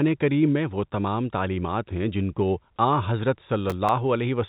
کریم میں وہ تمام تعلیمات ہیں جن کو آں حضرت صلی اللہ علیہ